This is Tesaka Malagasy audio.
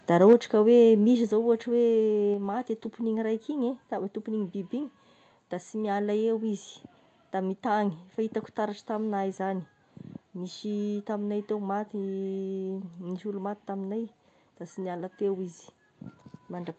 da raha ohatry ka hoe misy zao ohatra hoe maty e tompogn'igny raika igny, tompon'igny biby igny da sy miala eo izy, da mitagny efa hitako taratry tamignah izany, nisy tamignay tao maty nisy olo maty tamignay tagny, da sy miala teo izy madra-pa